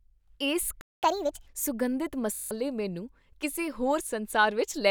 ਇਸ ਕਰੀ ਵਿੱਚ ਸੁਗੰਧਿਤ ਮਸਾਲੇ ਮੈਨੂੰ ਕਿਸੇ ਹੋਰ ਸੰਸਾਰ ਵਿਚ ਲੈ